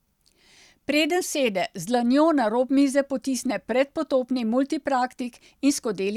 Preden sede, z dlanjo na rob mize potisne predpotopni multipraktik in skodelico